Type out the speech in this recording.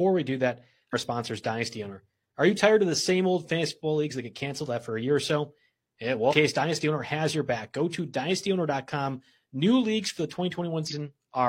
we do that, our sponsors, Dynasty Owner. Are you tired of the same old fantasy football leagues that get canceled after a year or so? Yeah, well, case, Dynasty Owner has your back. Go to dynastyowner.com. New leagues for the 2021 season are